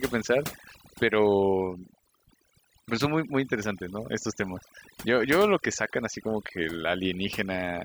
qué pensar, pero, pero son muy, muy interesantes, ¿no? Estos temas. Yo, yo lo que sacan, así como que el alienígena,